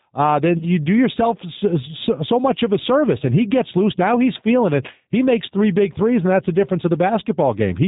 uh, then you do yourself so, so, much of a service. And he gets loose. Now he's feeling it. He makes three big threes, and that's the difference of the basketball game. He